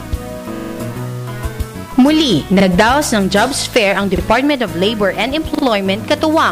Muli, nagdaos ng jobs fair ang Department of Labor and Employment katuwang